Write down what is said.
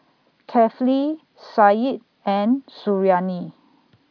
Kefli Said and Suriani